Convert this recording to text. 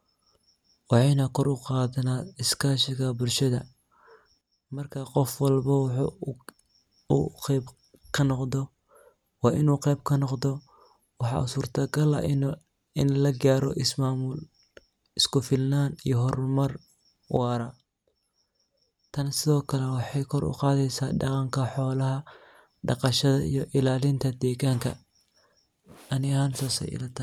waxay na kor uqaada iskashiga bulshada marka qof walbo waa inu qeb kanoqdo, waxa surta gal ah in lagaaro ismaamul iyo isku filnan waara, tan sidokale waxay kor uqaadeysa dhaqanka xolaha, dhaqashada iyo ilallinta deegganka, ani ahan sas ay ilatahay